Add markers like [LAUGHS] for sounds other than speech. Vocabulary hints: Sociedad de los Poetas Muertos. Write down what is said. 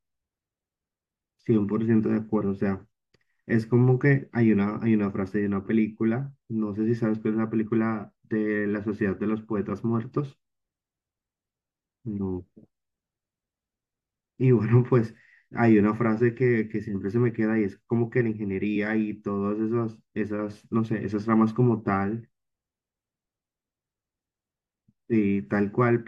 100% de acuerdo, o sea, es como que hay una, hay una frase de una película, no sé si sabes cuál es la película de la Sociedad de los Poetas Muertos, no. Y [LAUGHS] bueno, pues hay una frase que, que siempre se me queda y es como que la ingeniería y todas esas, esas, no sé, esas ramas como tal, y tal cual,